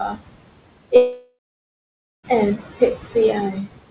A and H C I